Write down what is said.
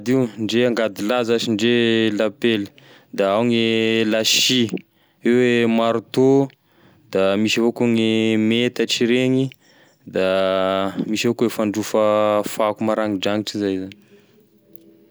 io ndre angady lahy zashy ndre lapely, da ao gne lasy, eo e marito, da misy avao koa gne metatry reny da misy avao koa e fandraofa fako maragnidranitry zay zany.